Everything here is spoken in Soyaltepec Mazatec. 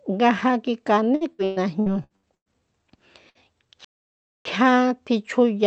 nga ja kikané kui najñúu kjia tichjuya